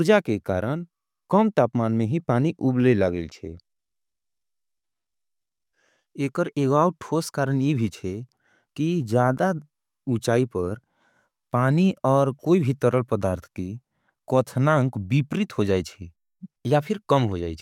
उर्जा के कारण कम तापमान में ही पानी उबले लागेंचे। एक एगाव ठोस कारण ये भी चे कि ज्यादा उचाई पर पानी और कोई भी तरल पदार्थ की कौथनांक बीपरित हो जाईचे या फिर कम हो जाईचे।